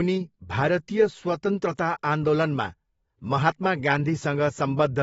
उनी भारतीय स्वतन्त्रता आन्दोलनमा महात्मा गान्धीसँग सम्बद्ध